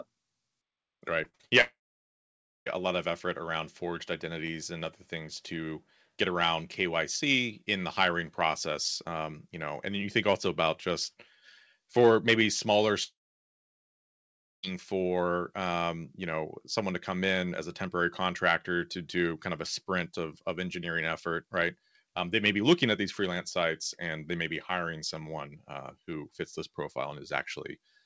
Right. Yeah, lot of effort around forged identities and other things to get around KYC in the hiring process. Um, you know, and you think also about just for maybe smaller looking for um, you know someone to come in as a temporary contractor to do kind of a sprint of, of engineering effort right um, they may be looking at these freelance sites and they may be hiring someone uh, who fits this profile and is actually